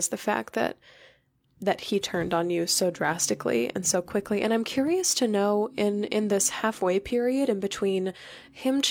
the fact that that he turned on you so drastically and so quickly and i'm curious to know in in this halfway period in between him